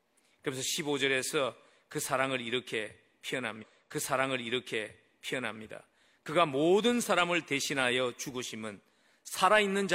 그래서 15절에서 그 사랑을 이렇게 표현합니다. 그가 모든 사람을 대신하여 죽으심은 살아있는